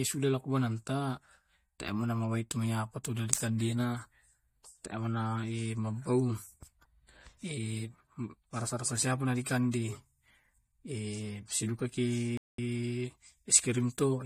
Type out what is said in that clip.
e su delakuananta tae maina wae tu mai apantu dekandena, tae mana mambau marasa-sara sapa nadikande. sidukaki eskrim to